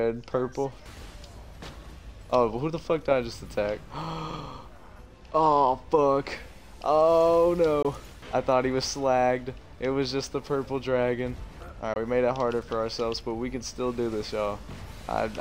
red, purple. Oh, who the fuck did I just attack? oh, fuck. Oh, no. I thought he was slagged. It was just the purple dragon. Alright, we made it harder for ourselves, but we can still do this, y'all. I've,